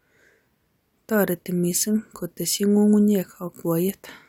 Toreti missing kotesyi nyung'unyek akwoiyet